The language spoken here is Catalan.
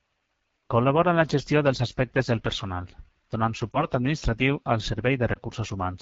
Col·labora en la gestió dels aspectes del personal, donant suport administratiu al Servei de Recursos Humans.